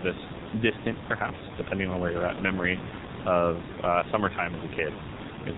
this distant, perhaps depending on where you're at, memory of uh, summertime as a kid, it's